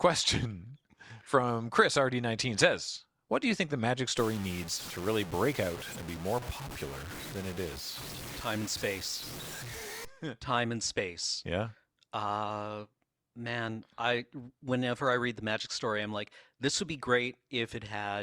question from Chris RD19 says what do you think the magic story needs to really break out and be more popular than it is? Time and space. Time and space. Yeah. Uh man, I whenever I read the magic story, I'm like, this would be great if it had